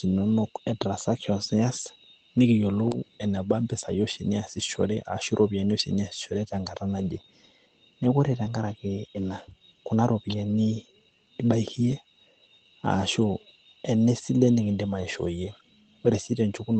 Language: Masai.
transactions oshi nias nikiyiolou, eneba mpisai oshi niasishore ashu, iropiyiani oshi niasishore tenkata nae. neeku ore tenkaraki ina. ena esile nikidim aishoo yie. ore sii tenchukunoto